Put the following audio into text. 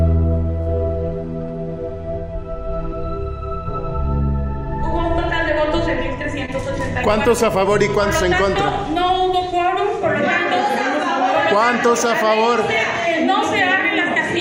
¿Cuántos a favor y cuántos en contra? No hubo quórum, por lo tanto. ¿Cuántos a favor? No se abren las casillas.